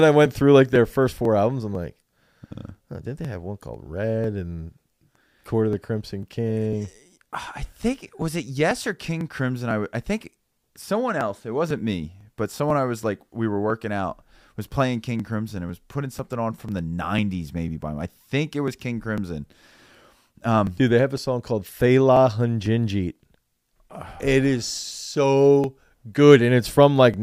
I went through like their first four albums. I'm like, uh, oh, did they have one called Red and Court of the Crimson King? I think was it Yes or King Crimson. I I think someone else. It wasn't me, but someone I was like we were working out was playing King Crimson It was putting something on from the '90s maybe by him. I think it was King Crimson. Um, Dude, they have a song called Thela Hun Ginjeet. It is so good, and it's from like